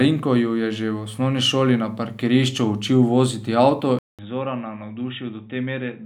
Marinko ju je že v osnovni šoli na parkirišču učil voziti avto in Zorana navdušil do te mere,